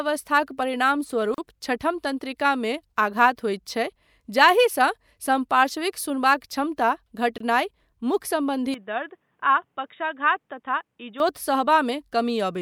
अवस्थाक परिणामस्वरूप छठम तन्त्रिकामे आघात होइत छै जाहिसँ समपार्श्विक सुनबाक क्षमता घटनाइ, मुख सम्बन्धी दर्द आ पक्षाघात तथा इजोत सहबामे कमी